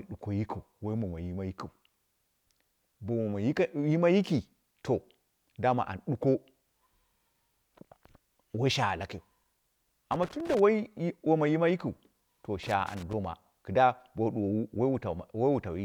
duko yikiu woi woma yima yikiu bo woma yima yiki to dama an ɗuko woi shaagha lakiu amma tunda woi woma yima yikiu to shaagha an doma kidda bowo ɓoowu woi wutau